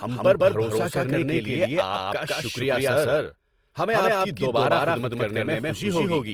ہم پر بھروسہ کرنے کے لیے آپ کا شکریہ، سر۔ ہمیں آپ کی دوبارہ خدمت کرنے میں خوشی ہوگی۔